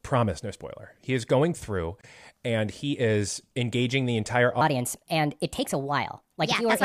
promise no spoiler. He is going through and he is engaging the entire audience and it takes a while. Like yeah, if you are